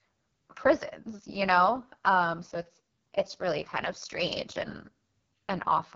prisons, you know? Um so it's it's really kind of strange and and awful.